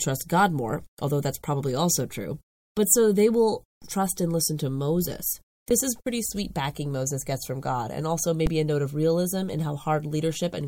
trust God more, although that's probably also true, but so they will trust and listen to Moses. This is pretty sweet backing Moses gets from God, and also maybe a note of realism in how hard leadership and